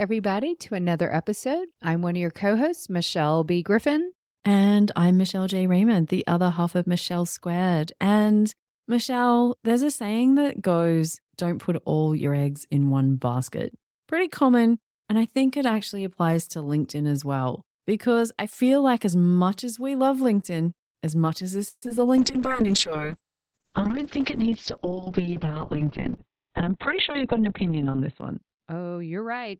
everybody, to another episode. I'm one of your co hosts, Michelle B. Griffin. And I'm Michelle J. Raymond, the other half of Michelle Squared. And Michelle, there's a saying that goes, don't put all your eggs in one basket. Pretty common. And I think it actually applies to LinkedIn as well, because I feel like as much as we love LinkedIn, as much as this is a LinkedIn branding show, I don't think it needs to all be about LinkedIn. And I'm pretty sure you've got an opinion on this one. Oh, you're right.